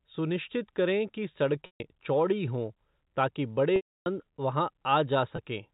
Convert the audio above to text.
सुनिश्चित करें कि सड़कें चौड़ी हों ताकि बड़े वाहन वहां आ जा सकें।